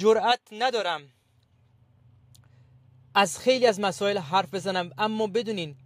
جرأت ندارم از خیلی از مسائل حرف بزنم اما بدونین